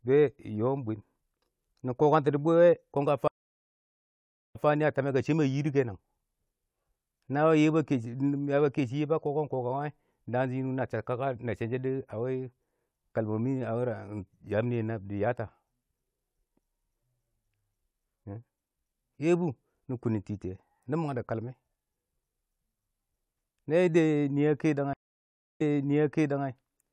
yɔ ɪng bwɪɪm.nɪ kɔkang tɔ dɪ bwɪɪ wɛ kɔn ka fa wɛ a tamɛ kɔ, ma yɪdʊ kɛnang ɪng na mɪyabʊ a kɛ shɪ Yebu a kɔkang kɔkangɛ wɛ ɪng daan shʊ na shaddʊ kaka, na a wɪ mɪn shɪ a? a yam nɪyɛ nɪ yatɔ ka? Yebu nɪ kʊn nɪ tɪtɪ yɛ nɪ mang dɛ kalmɛ, na yadde nɪ a kɛ dangɛ,